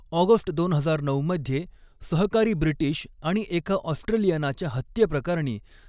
August दोन हजार नऊ मध्ये सहकारी ब्रिटीश आणि एका ऑस्ट्रेलियनाच्या हत्येप्रकरणी